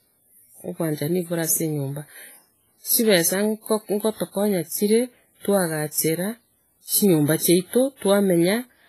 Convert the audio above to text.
obwanchani e bore ase enyomba, chibesa nko- nkotokonya chire twaagachera chinyomba chiato twamenya